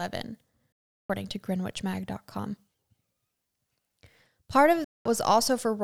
according to GreenwichMag.com. Part of was also for